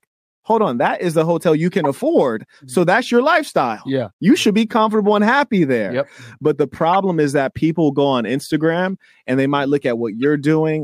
hold on, that is the hotel you can afford. So mm-hmm. that's your lifestyle. Yeah. You should be comfortable and happy there. Yep. But the problem is that people go on Instagram and they might look at what you're doing